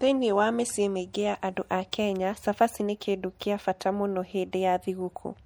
Thĩinĩ wa mĩciĩ mĩingĩ ya andũ a Kenya, cabaci nĩ kĩndũ kĩa bata mũno hĩndĩ ya thigũkũ.